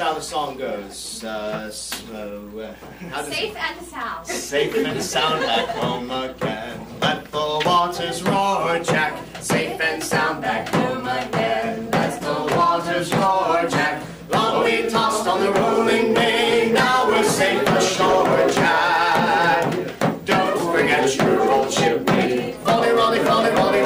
how the song goes. Uh, so, uh, safe and sound. Safe and sound back home again. Let the waters roar, Jack. Safe and sound back home again. Let the waters roar, Jack. Long we tossed on the rolling main. Now we're safe ashore, Jack. Don't forget your old chipmate. Folly, rolly, folly, rolly,